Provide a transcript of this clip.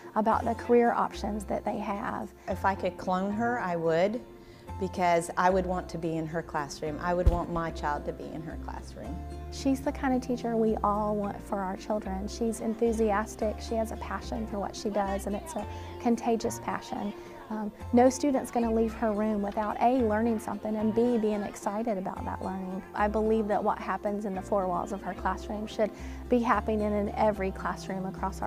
about the career options that they have. If I could clone her, I would because I would want to be in her classroom. I would want my child to be in her classroom. She's the kind of teacher we all want for our children. She's enthusiastic, she has a passion for what she does, and it's a contagious passion. Um, no student's going to leave her room without A, learning something, and B, being excited about that learning. I believe that what happens in the four walls of her classroom should be happening in every classroom across